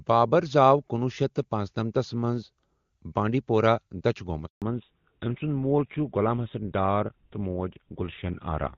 بابر زاو کُنوُہ شیتھ تہٕ پنژنٔمتھ مَنٛز بانڈپورہ دچہِ گومس مَنٛز امہِ سنُد مول چھُ غلام حصن ڈار تہ موج گلشن ارہ۔